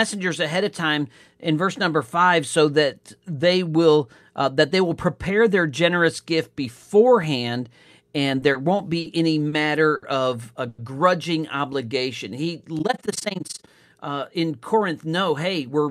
messengers ahead of time in verse number 5 so that they will uh, that they will prepare their generous gift beforehand and there won't be any matter of a grudging obligation. He let the saints uh, in Corinth know, hey, we're